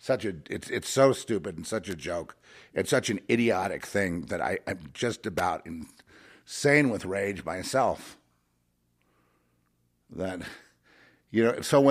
such a it's it's so stupid and such a joke. It's such an idiotic thing that I, I'm just about insane with rage myself. That you know, so when